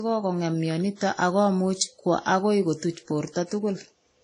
chekokong'em mionitok ak komuch kwo akoi kotuch borto tugul